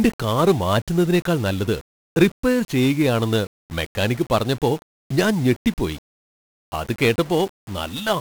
Car മാറ്റുന്നതിനേക്കാൾ നല്ലത് repair ചെയ്യുകയാണെന്ന് മെക്കാനിക് പറഞ്ഞപ്പോ ഞാൻ ഞെട്ടിപ്പോയി. അത് കേട്ടപ്പോ നല്ല